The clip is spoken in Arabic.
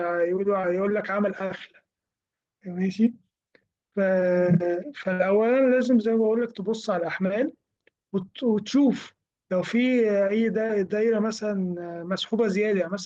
يقولوا يقول لك عمل قفلة ماشي ف... فالأول لازم زي ما بقول لك تبص على الأحمال وت- وتشوف لو في اي دا- دايره مثلا مسحوبه زياده يعني مثلا